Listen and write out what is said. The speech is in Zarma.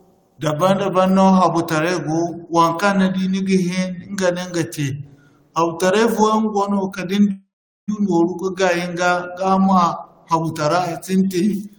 dabam-dabam no habi taray go waŋkaŋ ni di ni ga hin ɲga no ni ga te. Habu taray fo yaŋ goono kala da ni du nooru ka gayi ni ga, ga ma habu tara sintin,